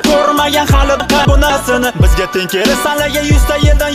ko'rmagan hali bunaqasini Bizga teng kelisanlarga 100 yildan